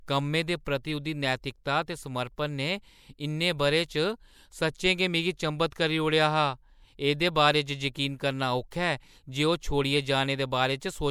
कम्मै प्रति उʼदी नैतिकता ते समर्पण ने इʼनें बʼरें च सच्चें गै मिगी चंभत करी ओड़ेआ हा; एह्दे बारे च जकीन करना औखा ऐ जे ओह् छोड़ियै जाने दे बारे च